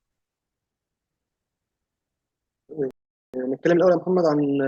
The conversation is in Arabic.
آه، نتكلم الاول يا محمد عن